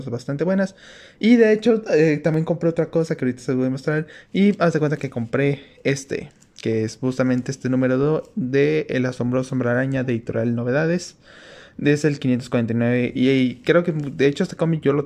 cosas bastante buenas. Y de hecho, eh, también compré otra cosa que ahorita se voy a mostrar. Y haz de cuenta que compré este, que es justamente este número 2 de El asombroso hombre araña de Editorial Novedades es el 549 y, creo que de hecho este cómic yo lo